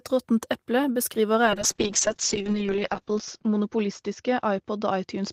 "Et råttent eple" beskriver Reidar Spigseth Apples monopolistiske iPod- og